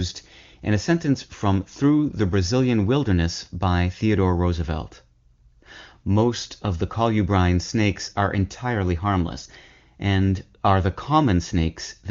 in a sentence from Through the Brazilian Wilderness by Theodore Roosevelt. Most of the colubrine snakes are entirely harmless and are the common snakes